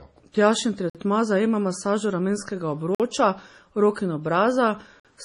Tjašin tretma zajema masažo ramenskega obroča, rok in obraza,